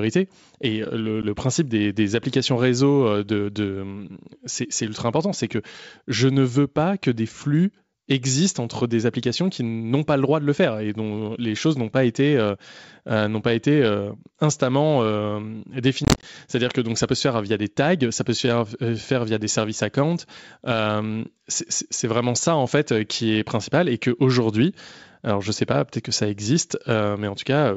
sécurité et euh, le, le principe des, applications réseau, euh, de, c'est ultra important. C'est que je ne veux pas que des flux existent entre des applications qui n'ont pas le droit de le faire et dont les choses n'ont pas été euh, euh, n'ont pas été instamment définies. C'est-à-dire que donc ça peut se faire via des tags, ça peut se faire, faire via des services account. c'est vraiment ça en fait qui est principal et que aujourd'hui, alors je sais pas, peut-être que ça existe, mais en tout cas